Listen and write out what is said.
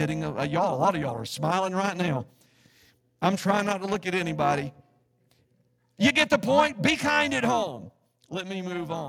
hitting a, a y'all. A lot of y'all are smiling right now. I'm trying not to look at anybody. You get the point? Be kind at home. Let me move on.